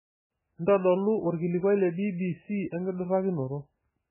ntodolu orkilikuai le b.b.c enkidurakinoto